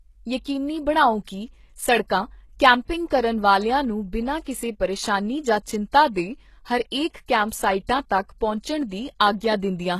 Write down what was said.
ਯਕੀਨੀ ਬਣਾਓ ਕੀ ਸੜਕਾਂ ਕੈਂਪਿੰਗ ਕਰਨ ਵਾਲਿਆਂ ਨੂੰ ਬਿਨਾਂ ਕਿਸੇ ਪਰੇਸ਼ਾਨੀ ਜਾਂ ਚਿੰਤਾ ਦੇ ਹਰੇਕ ਕੈਂਪਸਾਈਟਾਂ ਤੱਕ ਪਹੁੰਚਣ ਦੀ ਆਗਿਆ ਦਿੰਦੀਆਂ